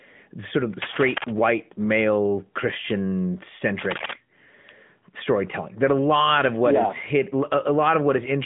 sort of straight white male christian centric storytelling. That a lot of what yeah. is hit, a lot of what is